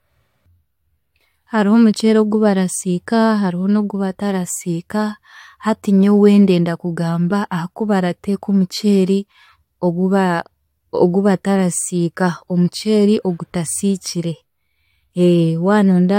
hariho omuceeri ogu barasiika hariho n'ogu batarasiika, hati nyowe ndenda kugamba aha kubarateeka omuceeri oguba ogubatarasiika, omuceeri ogutasiikire. Waanoyenda